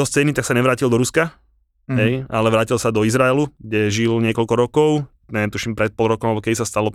vyhostený, tak sa nevrátil do Ruska, Mm. Hej, ale vrátil sa do Izraelu, kde žil niekoľko rokov, neviem, tuším pred pol rokom, keď sa stal